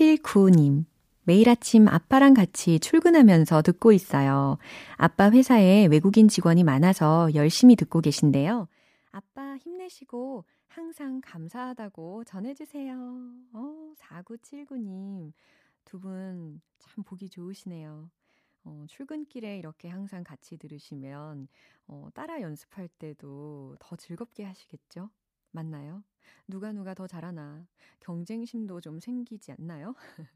매일 아침 아빠랑 같이 출근하면서 듣고 있어요. 아빠 회사에 외국인 직원이 많아서 열심히 듣고 계신데요. 아빠 힘내시고 항상 감사하다고 전해주세요. 어, 4979님. 두 분 참 보기 좋으시네요. 어, 출근길에 이렇게 항상 같이 들으시면 어, 따라 연습할 때도 더 즐겁게 하시겠죠? 맞나요? 누가 누가 더 잘하나 경쟁심도 좀 생기지 않나요?